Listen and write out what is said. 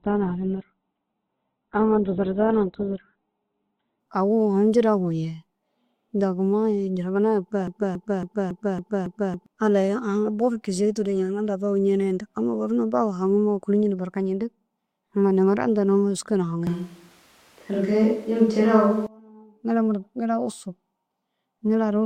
na haranir amma dudurda na dudur awu aũ njiragu ye dagimma ye njiragina ye kûi Alla hã-ã hã bur kîzei duri njiŋa na allai bag njene yintig. Amma gur na bagu haŋimoore kûlinjindu barkajindig amma nimira hunda êska na haŋiĩ. Te re kee yim te ru awu ŋila ussu ara